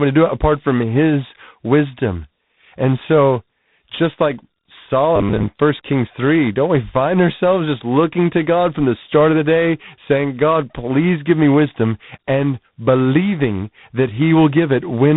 me to do it apart from His wisdom. And so, just like Solomon in 1 Kings 3, don't we find ourselves just looking to God from the start of the day, saying, God, please give me wisdom, and believing that He will give it when